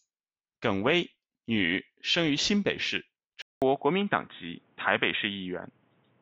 耿葳，女，生于新北市，中国国民党籍，台北市议员。